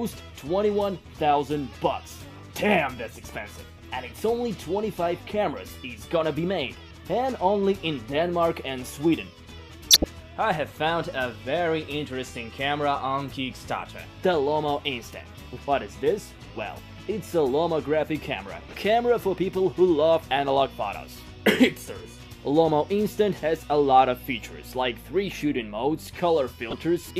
21,000 bucks. Damn, that's expensive. And it's only 25 cameras is gonna be made and only in Denmark and Sweden. I have found a very interesting camera on Kickstarter, the Lomo Instant. What is this? Well, it's a Lomographic camera, camera for people who love analog photos. Hipsters. Lomo Instant has a lot of features like 3 shooting modes, color filters,